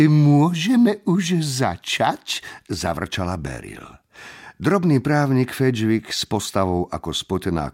Môžeme už začať? Zavrčala Beryl. Drobný právnik Fedžvik s postavou ako spotená